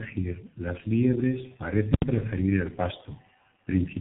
elegir, las liebres parecen preferir el pasto,